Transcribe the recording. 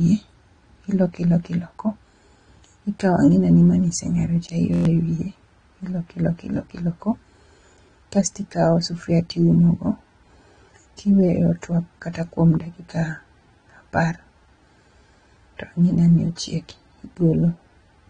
iloko iloko iloko. Ikawo ang'inani mane iseng'do cha iketo eiye kaeto iloko iloko iloko kasto ikawo sufuria to iumogo, iweye otuak kata kuom dakika apar to king'eyo ni ochiek, igolo